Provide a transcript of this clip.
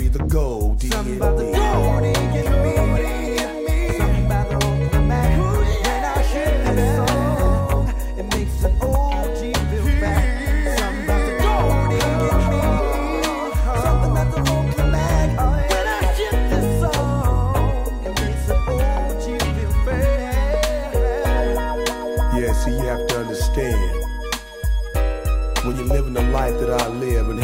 the gold. Something about the gold. when you're living the life that I live and